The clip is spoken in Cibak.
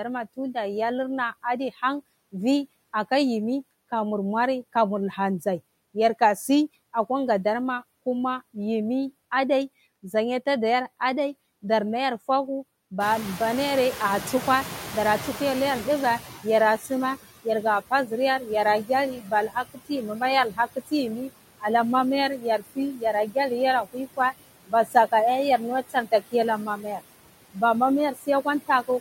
ma bunda yolur na han vwo aka yimi kamur mwari kamur hon ndzai yarka si akwa godarma kuma yimi si tadaryar ma adai yorma ka favu banayare dara tsuhwai dara tsuhai alayor duvai yara suma yarka ka pazur yare balo kutsi yimi ma yorluka kitsi yimmi ka ka mama yori yar si yarda gyalir yar ahui fuh ba saka ya ya yar luha tsarnta fur ala mama yare ba mamayarsi ahwa ntaku